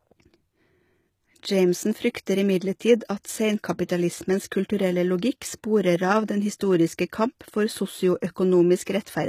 Jameson frykter imidlertid at seinkapitalismens kulturelle logikk sporer av den historiske kamp for sosioøkonomisk rettferd.